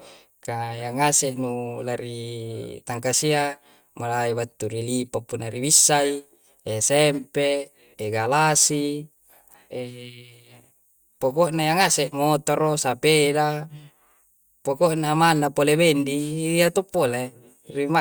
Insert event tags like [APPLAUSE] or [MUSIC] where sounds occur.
Ka iyya ngase nu la rikatangsiyya, mulai battu ri lipa' punna ri bissai, esempe, egalasi, [HESITATION] poko'na iyya ngase'. Motoro, sapeda, poko'na manna pole bendi iya to' pole